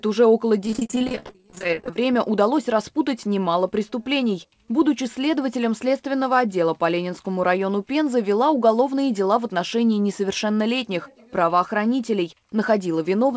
уже около 10 лет. За это время удалось распутать немало преступлений. Будучи следователем следственного отдела по Ленинскому району Пенза, вела уголовные дела в отношении несовершеннолетних, правоохранителей, находила виновных